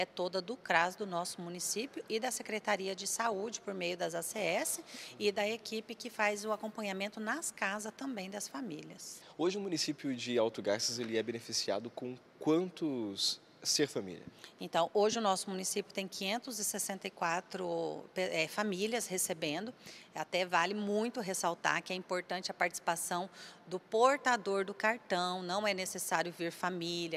toda do CRAS do nosso município e da Secretaria de Saúde por meio das ACS e da equipe que faz o acompanhamento nas casas também das famílias. Hoje o município de Alto Garças ele é beneficiado com quantos Ser Família? Então, hoje o nosso município tem 564 é, famílias recebendo. Até vale muito ressaltar que é importante a participação do portador do cartão. Não é necessário vir família,